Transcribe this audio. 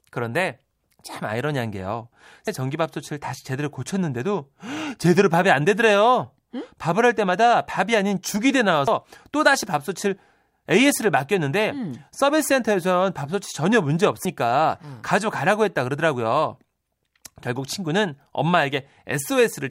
그런데 참 아이러니한 게요. 새 전기밥솥을 다시 제대로 고쳤는데도 제대로 밥이 안 되더래요. 응? 밥을 할 때마다 밥이 아닌 죽이돼 나와서 또다시 밥솥을 AS를 맡겼는데 응. 음. 서비스 센터에서는 밥솥이 전혀 문제 없으니까 음. 가져가라고 했다 그러더라고요. 결국 친구는 엄마에게 SOS를